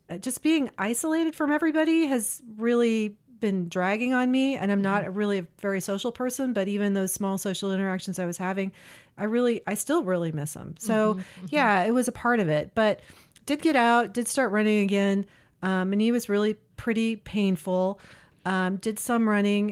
uh, just being isolated from everybody has really been dragging on me. And I'm not mm-hmm. really a very social person, but even those small social interactions I was having, I really, I still really miss them. So mm-hmm. mm-hmm. yeah, it was a part of it, but did get out, did start running again. Um, and he was really pretty painful um, did some running,